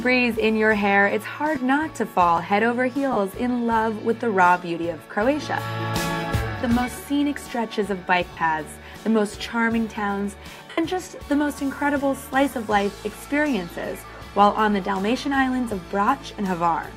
breeze in your hair, it's hard not to fall head over heels in love with the raw beauty of Croatia. The most scenic stretches of bike paths, the most charming towns, and just the most incredible slice of life experiences while on the Dalmatian islands of Brač and Hvar.